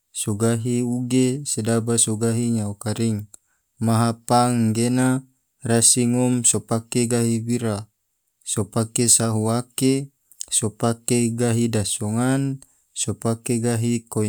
so gahi uge sodaba gahi nyao karing, maha pang anggena rasi ngom so pake gahi bira, so pake sahu ake, so pake gahi dasu ngan, so pake gahi koi